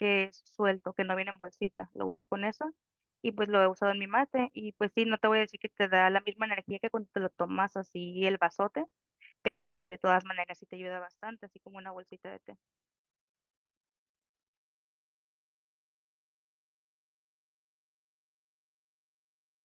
que es suelto, que no viene en bolsita, lo uso con eso y pues lo he usado en mi mate y pues sí, no te voy a decir que te da la misma energía que cuando te lo tomas así el vasote, de todas maneras sí te ayuda bastante, así como una bolsita de té.